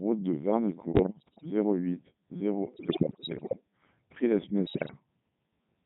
Route de Warnecourt, zéro huit, zéro zéro zéro Prix-lès-Mézières